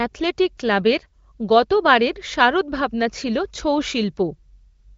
athletic ক্লাবের গত বারের শারদভাবনা ছিল ছৌ শিল্প